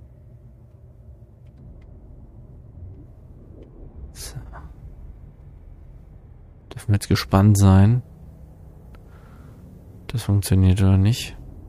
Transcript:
So. Dürfen wir jetzt gespannt sein. Das funktioniert oder nicht.